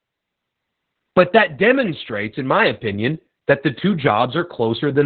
But that demonstrates, in my opinion, that the two jobs are closer than